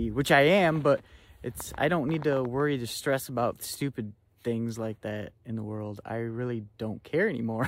which I am, but it's I don't need to worry to stress about stupid things like that in the world. I really don't care anymore.